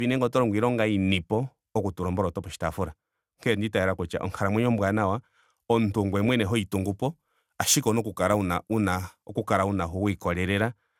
nenge oto longo iilonga yinipo okutula omboloto poshitaafula. Onkene onda itayela kutya onkalamwenyo ombwaanawa omuntu ongweye mwene hoyi tungupo ashike owuna oku kala wuna wuna wuna oku kala wa ikolelela